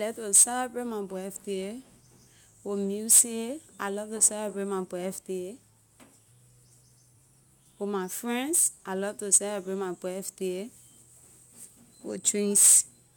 like to celebrate my birthday with music, I love to celebrate my birthday with my friend, I love to celebrate my birthday with drinks.